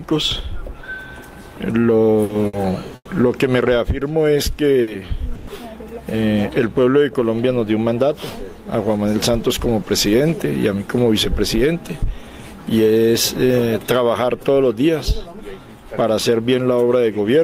públicos. Lo, que me reafirmo es que eh, el pueblo de Colombia nos dio un mandato, a Juan Manuel Santos como presidente y a mí como vicepresidente, y es eh, trabajar todos los días para hacer bien la obra de gobierno,